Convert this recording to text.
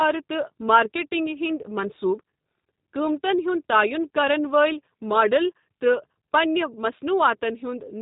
کار تہٕ مارکیٹنگہِ ہٕنٛدۍ منصوٗبہٕ قۭمتَن ہُنٛد تعین کرن وٲلۍ ماڈل تہٕ پنِنہِ مصنوٗعاتَن ہُنٛد